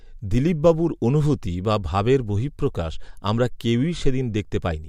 দিলীপবাবুর অনুভূতি বা ভাবের বহির্প্রকাশ আমরা কেউই সে দিন দেখতে পাইনি